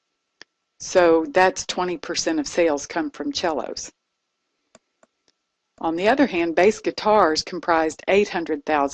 So that's 20% of sales come from cellos. On the other hand, bass guitars comprised 800,000